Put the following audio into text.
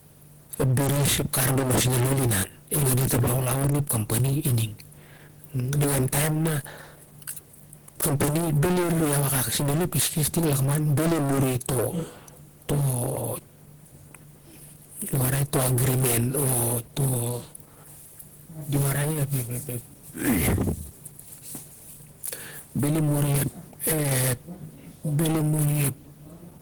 Ep biris ap ep ker bel mosen olo el inau ep laulau onep company i ding ningan taim na ep company i re alaulau sen alo ep keskes ting a lakman bel i re mun senalo di warai to agi men o toh di warai toh bel i mun to agi meu o toh di warai